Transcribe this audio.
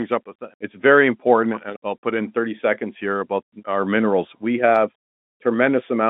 up a thing. It's very important. And I'll put in 30 seconds here about our minerals. We have tremendous amount